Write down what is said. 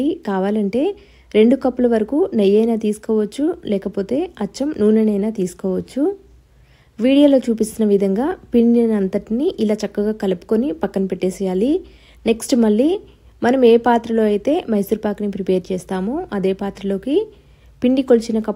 కావాలంటే రెండు కప్పుల వరకు నెయ్యి అయినా తీసుకోవచ్చు లేకపోతే అచ్చం నూనెనైనా తీసుకోవచ్చు వీడియోలో చూపిస్తున్న విధంగా పిండిని అంతటిని ఇలా చక్కగా కలుపుకొని పక్కన పెట్టేసేయాలి నెక్స్ట్ మళ్ళీ మనం ఏ పాత్రలో అయితే మైసూర్పాకుని ప్రిపేర్ చేస్తామో అదే పాత్రలోకి పిండి కొలిచిన